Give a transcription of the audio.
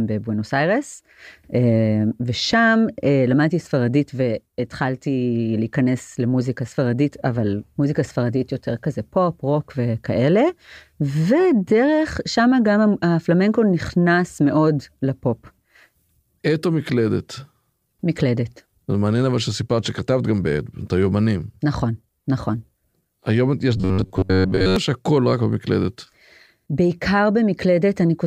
בבואנוס איירס, uh, ושם uh, למדתי ספרדית והתחלתי להיכנס למוזיקה ספרדית, אבל מוזיקה ספרדית יותר כזה פופ, רוק וכאלה, ודרך שם גם הפלמנקו נכנס מאוד לפופ. עט או מקלדת? מקלדת. זה מעניין אבל שסיפרת שכתבת גם בעט, את היומנים. נכון, נכון. היום יש דברים שאת כותבת בעת או שהכל רק במקלדת? בעיקר במקלדת, אני